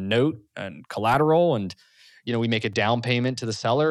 note and collateral and you know we make a down payment to the seller